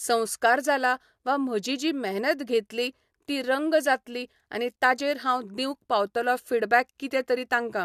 संस्कार जाला वा म्हजी जी मेहनत घेतली ती रंग जातली आनी ताजेर हांव दिवंक पावतलों फीडबॅक कितेंतरी तांकां